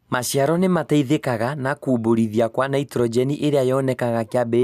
Maciaro nĩ mateithĩkaga na kumbuthũra Kwa naitrojeni iria yonekanaga kĩambĩrĩria